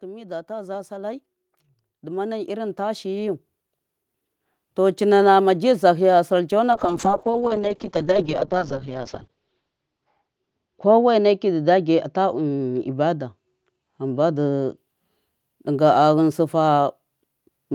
midata za sallai duma han irin ta shiriyu to china na maji zahiyasal koweneki ta dage ata ibada hamba du ɗu ga a ghinsi fa